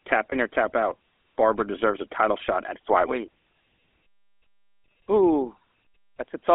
tap in or tap out. Barber deserves a title shot at flyweight. Ooh, that's a tough